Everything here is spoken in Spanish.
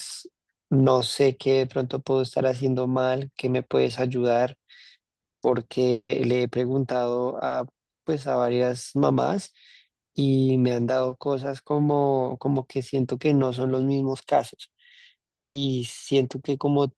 no sé qué de pronto puedo estar haciendo mal, qué me puedes ayudar, porque le he preguntado a pues a varias mamás y me han dado cosas como, como que siento que no son los mismos casos. Y siento que como